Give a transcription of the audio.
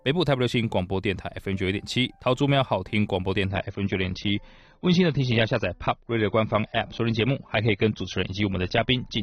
北部台不流行广播电台 FM 九点七，桃竹苗好听广播电台 FM 九点七。温馨的提醒一下，下载 Pop Radio 官方 App 收听节目，还可以跟主持人以及我们的嘉宾进